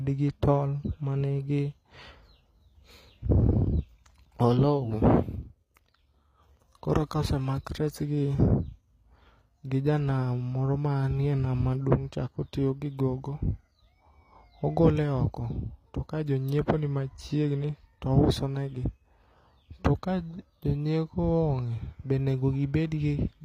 tol manigi oloune. Koro kaosemak rechgi gijanam moro manie nam maduong' cha kotiyogi gogo kogole oko. To kajonyiepo ni machiegni tousonegi. To kajonyiepo onge bonego gibedgi